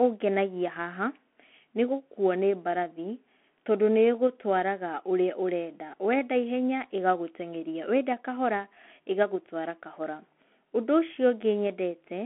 ũngenagia haha nĩ gũkuo nĩ mbarathi tondũ nĩ ĩgũtwaraga ũrĩa ũrenda, wenda ihenya ĩgagũteng'eria, wenda kahora ĩgagũtwara kahora. Undũ ũcio ũngĩ nyendete